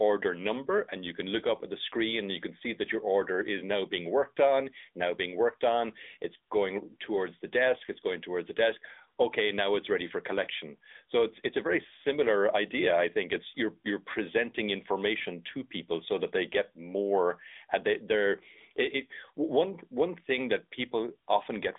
order number and you can look up at the screen and you can see that your order is now being worked on now being worked on it's going towards the desk it's going towards the desk okay, now it's ready for collection. So it's it's a very similar idea. I think it's you're you're presenting information to people so that they get more. And they they're it, it, one one thing that people often get